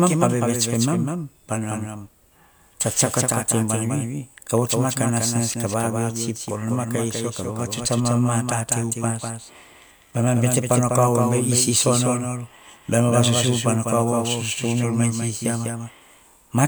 komam pa vevets pemam panomam tsatsiako tatevoanavi kavots maka nasnas kavawi oh tsip kor noma ka iso ka vavatsuts amam patate upas, baima bete paar no kaovo isisonor baima vavasuvu pano kaovo susuvia nor men sisiava